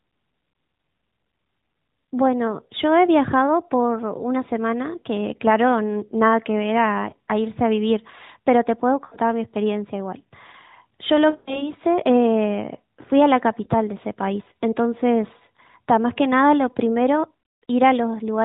Bueno, yo he viajado por una semana, que claro, n- nada que ver a, a irse a vivir, pero te puedo contar mi experiencia igual. Yo lo que hice, eh, fui a la capital de ese país, entonces, ta, más que nada, lo primero, ir a los lugares